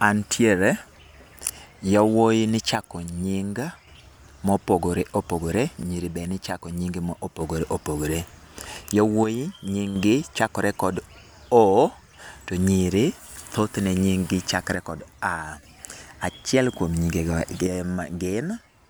antiere, yowuoyi nichako nying mopogore opogore, nyiri be nichako nying mopogore opogore. Yowuoyi nying gi chakore kod 'O' to nyiri thoth ne nying gi chakore kod 'A'. Achiel kuom nyinge go gin